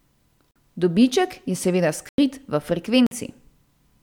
Dobiček je seveda skrit v frekvenci.